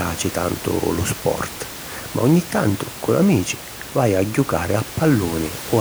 piaci tantu lu sport, ma ogni tantu cu l’amici vaju a jucari a palluni o